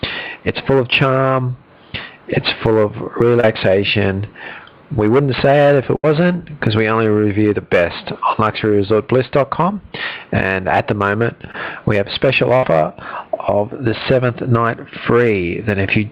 It's full of charm, it's full of relaxation. We wouldn't say it if it wasn't, because we only review the best on luxuryresortbliss.com. And at the moment, we have a special offer of the seventh night free. Then if you